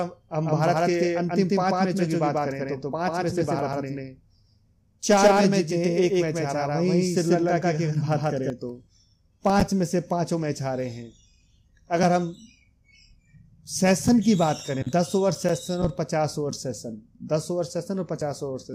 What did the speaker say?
हम भारत के अंतिम पांच मैचों की बात करें तो पांच में से भारत ने चार मैच जीते हैं एक मैच हारा वहीं श्रीलंका की अगर हम बात करें तो पांच में से पांचों मैच हारे हैं अगर हम सेशन की बात करें दस ओवर सेशन और पचास ओवर सेशन दस ओवर सेशन और पचास ओवर सेशन